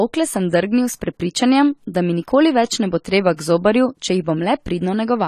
Okle sem drgnil s prepričanjem, da mi nikoli več ne bo treba k zobarju, če jih bom le pridno negoval.